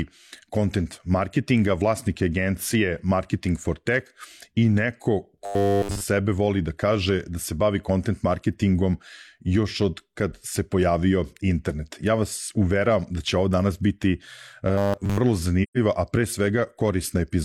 content marketinga, vlasnik agencije Marketing for Tech i neko ko za sebe voli da kaže da se bavi content marketingom još od kad se pojavio internet. Ja vas uveram da će ovo danas biti uh, vrlo zanimljiva, a pre svega korisna epizoda,